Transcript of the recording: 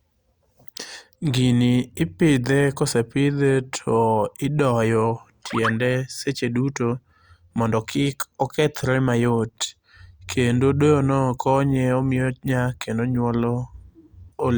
Gini ipidhe, kosepidhe to idoyo tiende seche duto mondo kik okethre mayot. Kendo doyono konye omiyo onyak kendo onyuolo